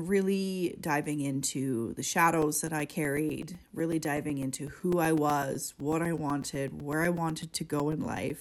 really diving into the shadows that I carried, really diving into who I was, what I wanted, where I wanted to go in life.